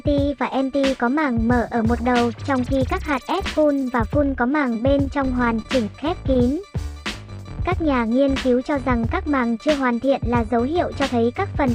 và MT có màng mở ở một đầu, trong khi các hạt S phun và phun có màng bên trong hoàn chỉnh khép kín. Các nhà nghiên cứu cho rằng các màng chưa hoàn thiện là dấu hiệu cho thấy các phần